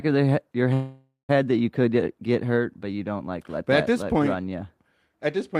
of the, your head that you could get, get hurt, but you don't like let but that at this point, run you. At this point,